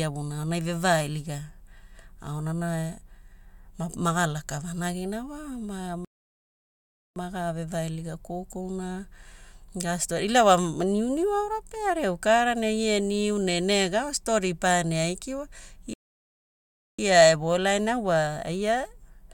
iavuna aonai veveailiga aonana maga laka vanagina wa maga vevailiga koukouna ga story na. Ila wa niuniu aura pe aria au kaara ne ie niu ne nega wa story pane aiki wa. Ia evoola na au wa ai